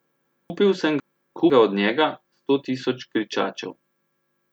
Kupil sem ga od njega, sto tisoč kričačev.